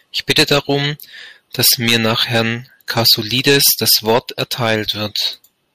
Ich bitte darum, dass mir nach Herrn Kasoulides das Wort erteilt wird.